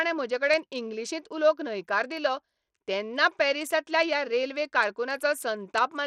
ताणें म्हजेकडेन इंग्लीशींत उलोवंक न्हयकार दिलो तेन्ना पॅरिसांतल्या त्या रेल्वे कारकुनाचो संताप